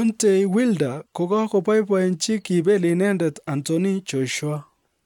Deontay Wilder kogaboiboiyenchi kibel inendet Anthony Joshua